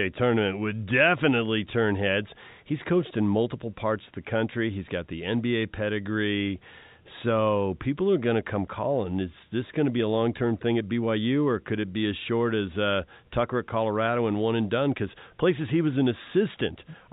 tournament would definitely turn heads. He's coached in multiple parts of the country. He's got the NBA pedigree, so people are going to come calling. Is this going to be a long term thing at BYU, or could it be as short as uh, Tucker at Colorado and one and done? Because places he was an assistant